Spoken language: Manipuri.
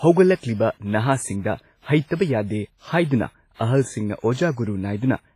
ꯍꯧꯒꯠꯂꯛꯂꯤꯕ ꯅꯍꯥꯁꯤꯡꯗ ꯍꯩꯇꯕ ꯌꯥꯗꯦ ꯍꯥꯏꯗꯨꯅ ꯑꯍꯜꯁꯤꯡꯅ ꯑꯣꯖꯥ ꯒꯨꯔꯨ ꯅꯥꯏꯗꯨꯅ